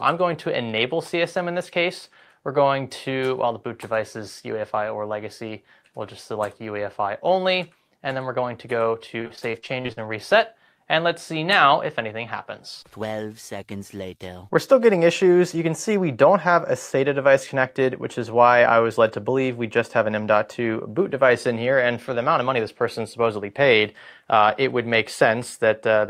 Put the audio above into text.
I'm going to enable CSM in this case. We're going to, well, the boot device is UEFI or legacy. We'll just select UEFI only. And then we're going to go to save changes and reset and let's see now if anything happens. 12 seconds later. We're still getting issues. You can see we don't have a SATA device connected, which is why I was led to believe we just have an M.2 boot device in here, and for the amount of money this person supposedly paid, uh, it would make sense that uh,